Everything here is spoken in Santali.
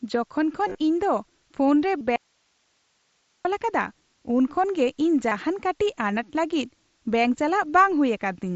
ᱡᱚᱠᱷᱚᱱ ᱠᱷᱚᱱ ᱤᱧ ᱫᱚ ᱯᱷᱳᱱ ᱨᱮ ᱵᱮᱝᱠ ᱤᱱᱥᱴᱚᱞ ᱟᱠᱟᱫᱟ, ᱩᱱ ᱠᱷᱚᱱ ᱜᱮ ᱤᱧ ᱡᱟᱦᱟᱱ ᱠᱟᱹᱴᱤᱡ ᱟᱱᱟᱴ ᱞᱟᱹᱜᱤᱫ ᱵᱮᱝᱠ ᱪᱟᱞᱟᱜ ᱵᱟᱝ ᱦᱩᱭ ᱟᱠᱟᱱ ᱛᱤᱧᱟ